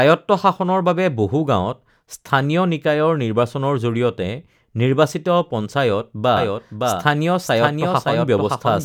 স্বায়ত্ত্ব-শাসনৰ বাবে বহু গাঁৱত স্থানীয় নিকায়ৰ নিৰ্বাচনৰ জৰিয়তে নিৰ্বাচিত পঞ্চায়ত বা স্থানীয় স্বায়ত্ত্ব-শাসন ব্যৱস্থা